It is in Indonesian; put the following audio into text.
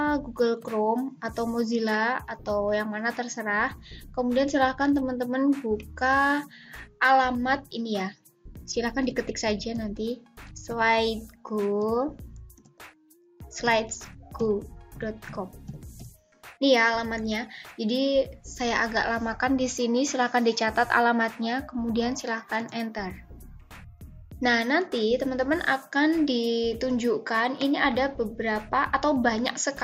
Google Chrome atau Mozilla atau yang mana terserah. Kemudian silahkan teman-teman buka alamat ini ya. Silahkan diketik saja nanti slide go slidesgo.com. Ini ya alamatnya. Jadi saya agak lamakan di sini. Silahkan dicatat alamatnya. Kemudian silahkan enter. Nah, nanti teman-teman akan ditunjukkan ini ada beberapa atau banyak